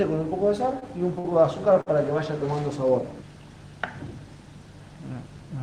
con un poco de sal y un poco de azúcar para que vaya tomando sabor. Una